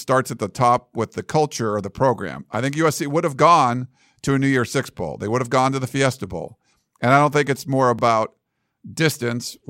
starts at the top with the culture of the program. I think USC would have gone to a New Year's Six Bowl. They would have gone to the Fiesta Bowl. And I don't think it's more about distance